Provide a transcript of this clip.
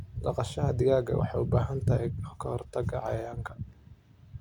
Dhaqashada digaaga waxay u baahan tahay ka hortagga cayayaanka.